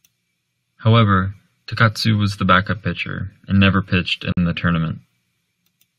However, Takatsu was the backup pitcher, and never pitched in the tournament.